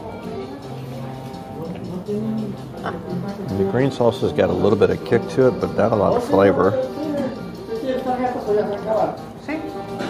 And the green salsa's got a little bit of kick to it, but not a lot of flavor. See?